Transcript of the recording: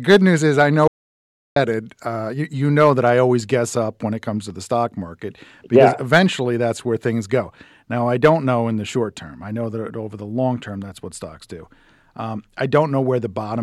good news is I know headed. Uh, you, you, know that I always guess up when it comes to the stock market because yeah. eventually that's where things go. Now, I don't know in the short term. I know that over the long term, that's what stocks do. Um, I don't know where the bottom